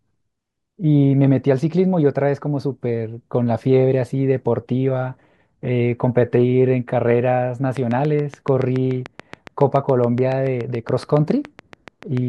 Y me metí al ciclismo y otra vez como súper con la fiebre así deportiva, eh, competir en carreras nacionales, corrí Copa Colombia de, de cross country y